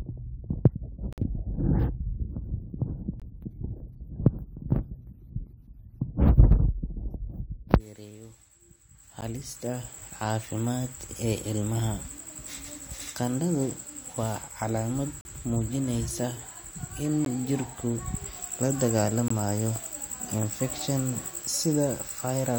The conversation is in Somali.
si loo yareeyo halista caafimaad ee ilmaha. Qandhadu waa calaamad muujinaysa in jirku la dagaallamayo infekshan sida fayras